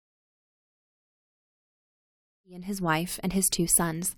to sojourn in the country of Moab, he and his wife and his two sons.